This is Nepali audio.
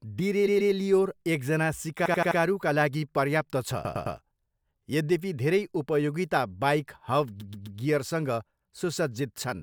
डिरेलिओर एकजना सिकारुका लागि पर्याप्त छ, यद्यपि धेरै उपयोगिता बाइक हब गियरसँग सुसज्जित छन्।